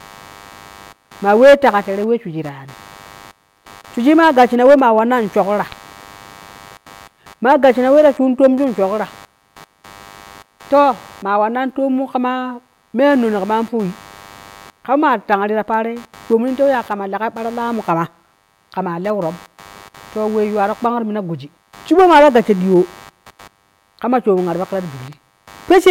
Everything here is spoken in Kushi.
ma we teƙa tere we shuje t ayani. Shuje ma gashena we in sogenna, ma gashena we sha tomonju in sogenna to ma wanna to mu kama. me a nono kama me an fowe kama ma tango re ta paroo in tewe ya kama legei lowara la muka kama lewro to we yuwaro kpang ti mina goji kama ma ta gasho diyo kama shuwe arfo kera ti goewe kama po she